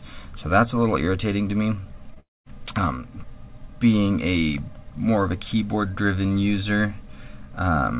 so that's a little irritating to me um, being a more of a keyboard driven user um,